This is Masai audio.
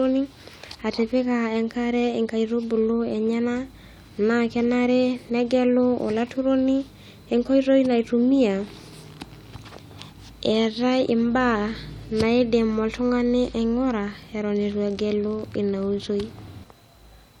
atipika inkaitubulu enyena enkare naa kenare negelu olaturoni enkoitoi naitumia eatai imbaa naidim oltung'ani aing'ura eton eitu egellu ina oitoi.